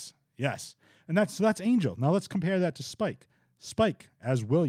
yes, and that's that's angel. Now let's compare that to Spike. Spike as William.